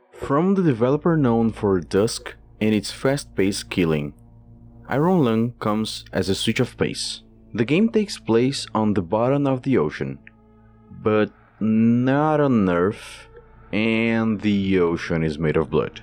From the developer known for Dusk and its fast-paced killing, Iron Lung comes as a switch of pace. The game takes place on the bottom of the ocean, but not on Earth, and the ocean is made of blood.